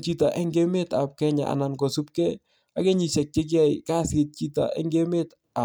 chito eng emet ap Kenya anan kosupkei ak kenyishiek che kiyae kasit chit eng emet ap